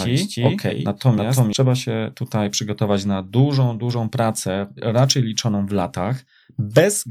profesjonaliści, ok, natomiast trzeba się tutaj przygotować na dużą, dużą pracę raczej liczoną w latach, bez